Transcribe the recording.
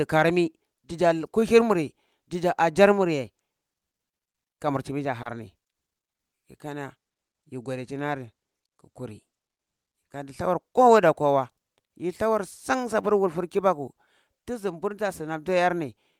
karami dija kuhir murki dija ajarmurye kamur timija har ni kakana yi godicinari ƙukuri ka zi tawar kowa da kowa, yi tawar san sapur wulfur kibaku tizin nburnta sinam tiyi iyani